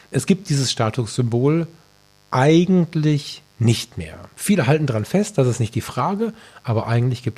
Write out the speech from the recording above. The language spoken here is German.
Es gibt dieses Statussymbol eigentlich nicht mehr. Viele halten daran fest, das ist nicht die Frage, aber eigentlich gibt